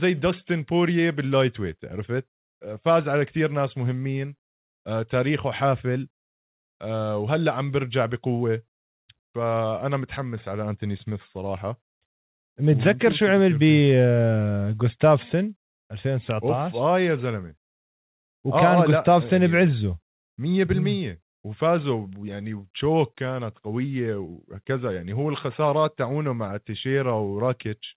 زي داستن بوريه باللايت ويت عرفت فاز على كثير ناس مهمين أه تاريخه حافل أه وهلا عم برجع بقوه فانا متحمس على انتوني سميث صراحه متذكر شو عمل ب جوستافسن 2019 اوف اه يا زلمه وكان آه, جوستافسن آه، يعني بعزه 100% وفازوا يعني وتشوك كانت قويه وكذا يعني هو الخسارات تاعونه مع تيشيرا وراكيتش